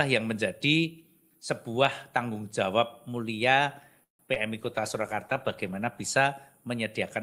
yang menjadi sebuah tanggung jawab mulia PMI Kota Surakarta bagaimana bisa menyediakan